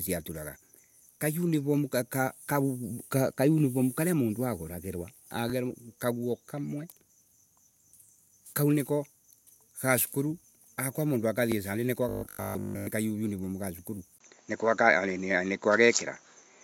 niciaturaya. Ka uniformka uniform karia mundu aguragirwa, kaguo kamwe. Kau niko ya cukuru, akorwa mundu akathii candi miko gakarurwa na nika uniform ya cukuru niko kaagekira